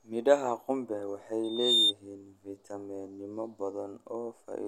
Midhaha qumbe waxay leeyihiin fiitamiinno badan oo faa'iido